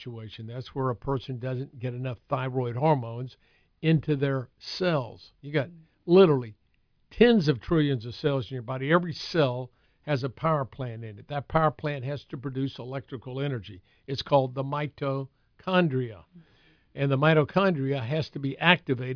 situation. That's where a person doesn't get enough thyroid hormones into their cells. You got literally tens of trillions of cells in your body. Every cell has a power plant in it. That power plant has to produce electrical energy. It's called the mitochondria. And the mitochondria has to be activated,